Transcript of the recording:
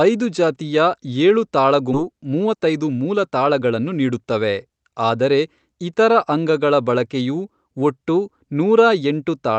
ಐದು ಜಾತಿಯ ಏಳು ತಾಳ ಮೂವತ್ತೈದು ಮೂಲ ತಾಳಗಳನ್ನು ನೀಡುತ್ತವೆ, ಆದರೆ ಇತರ ಅಂಗಗಳ ಬಳಕೆಯು ಒಟ್ಟು ನೂರಾ ಎಂಟು ತಾಳ